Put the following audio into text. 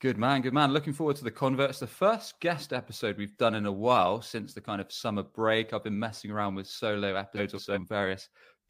Good man, good man. Looking forward to the converts. The first guest episode we've done in a while since the kind of summer break. I've been messing around with solo episodes on various